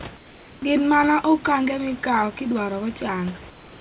Gin mana okange mikawo kidwarogo chang.